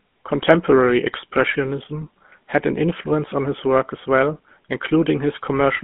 Contemporary expressionism had an influence on his work as well, including his commercial